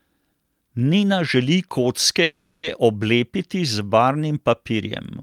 Nina želi kocke oblepiti z barvnim papirjem.